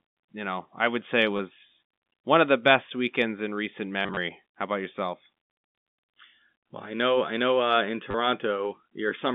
you know, I would say it was one of the best weekends in recent memory. How about yourself? Well, I know, I know. Uh, in Toronto, your summers